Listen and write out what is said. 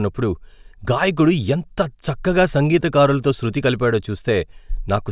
పాడుతున్నప్పుడు గాయకుడు ఎంత చక్కగా సంగీతకారులతో శృతి కలిపాడో చూస్తే నాకు